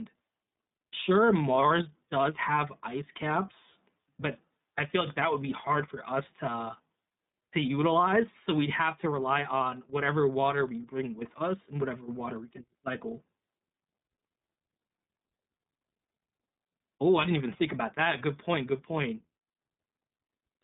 sure, Mars does have ice caps, but I feel like that would be hard for us to to utilize. So we'd have to rely on whatever water we bring with us and whatever water we can recycle Oh, I didn't even think about that. Good point. Good point.